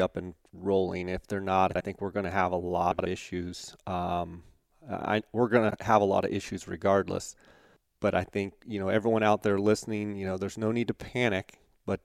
up and rolling. If they're not, I think we're going to have a lot of issues. Um, I, we're going to have a lot of issues regardless. But I think you know everyone out there listening, you know, there's no need to panic, but